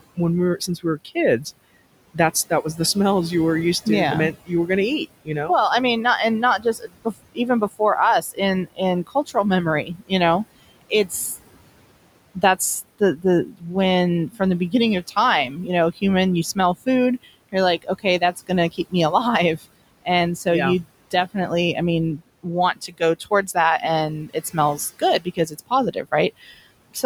when we were since we were kids that's that was the smells you were used to yeah. meant you were going to eat you know well so. i mean not and not just bef- even before us in in cultural memory you know it's that's the the when from the beginning of time you know human you smell food you're like okay that's gonna keep me alive and so yeah. you definitely i mean want to go towards that and it smells good because it's positive right